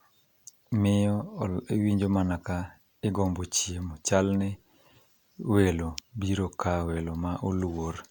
Miyo iwinjo mana ka igombo chiemo. Chal ni welo biro ka, welo ma oluor.